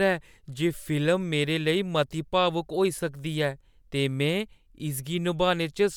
ऐ जे फिल्म मेरे लेई मती भावुक होई सकदी ऐ ते में इसगी नभाने च